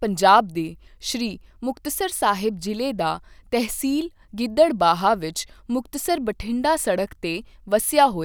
ਪੰਜਾਬ ਦੇ ਸ੍ਰੀ ਮੁਕਤਸਰ ਸਾਹਿਬ ਜ਼ਿਲ੍ਹੇ ਦਾ ਤਹਿਸੀਲ ਗਿੱਦੜਬਾਹਾ ਵਿੱਚ ਮੁਕਤਸਰ ਬਠਿੰਡਾ ਸੜਕ ਤੇ ਵਸਿਆ